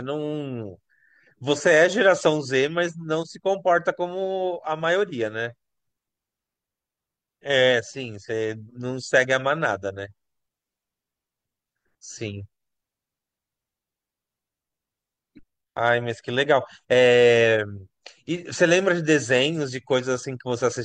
não... Você é geração Z, mas não se comporta como a maioria, né? É, sim. Você não segue a manada, né? Sim. Ai, mas que legal. É... E você lembra de desenhos, de coisas assim que você